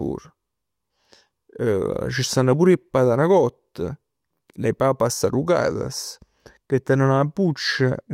sapor. Ci stann pur 'e patan cott, le papas arrugadas che tenen 'a buccia,